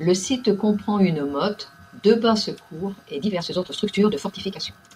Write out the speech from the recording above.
Le site comprend une motte, deux basses-cours et diverses autres structures de fortification.